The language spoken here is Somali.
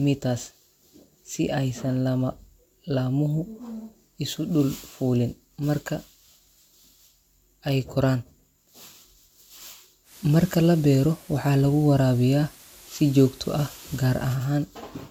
meters si aysan lama laamuhu isu dul fuulin marka ay koraan. Marka la beero, waxaa lagu waraabiyaa si joogto ah, gaar ahaan